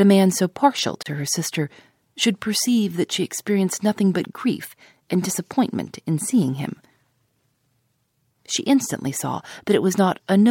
a man so partial to her sister should perceive that she experienced nothing but grief and disappointment in seeing him. She instantly saw that it was not